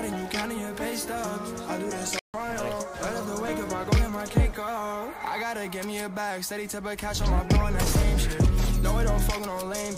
and you counting your pay stubs. I do this right, oh. right after wake up, I go get my cake off. I gotta get me a bag, steady type of cash on my blowing that same shit. No, it don't fuck with no lame